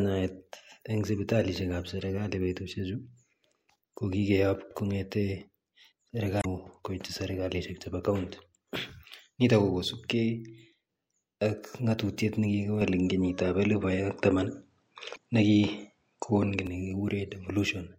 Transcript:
kanyaet en sipitalisiekab serikali betusiechu kokikeyob kong'eten serikalit niwon koityi serikalisiek chebo county nito kokosipke ak ng'atutiet nekikiwal kongen kenyitab elbu aeng ak taman nekikon kit nekikuren devolutions